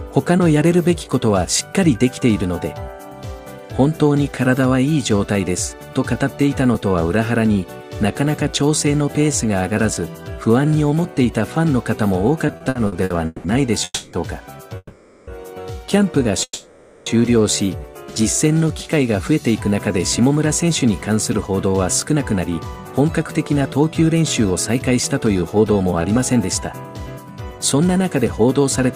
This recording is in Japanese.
他のやれるべきことはしっかりできているので本当に体はいい状態ですと語っていたのとは裏腹に、なかなか調整のペースが上がらず、不安に思っていたファンの方も多かったのではないでしょうか。キャンプが終了し、実践の機会が増えていく中で下村選手に関する報道は少なくなり、本格的な投球練習を再開したという報道もありませんでした。そんな中で報道された